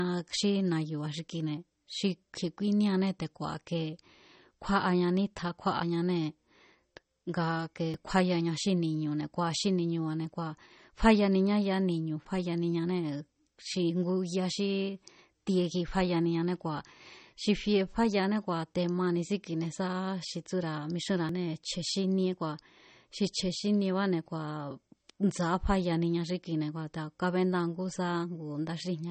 xí na̱yu̱ba̱ xi kuine̱ xi kju̱i̱e̱ kúíníéanée̱ te̱ku̱a̱ te̱ku̱a̱ ke kjúáaña nítja kjúáañanée̱ nga eke kjúáyaña xí ni̱ñu̱ne̱ kua̱ xi ni̱ñu̱ba̱ne̱ kjúáyaniñá yará ni̱ñu̱ne̱ kjúáyaniñanée̱ xi ngu ya xí tie kji kjúáyaniñané kua̱ xi fie fáyaané te̱ku̱a̱ ma ni̱síkine̱ sá sá xi tsúra̱ mixúnra̱añée̱ chje̱ xiníé, kua̱ xi chje̱ xíniebane̱ kua̱ ndsa̱a fáyania xí kine̱ te̱ku̱a̱ kábendáa ngú sá sa ngu nda xíjña̱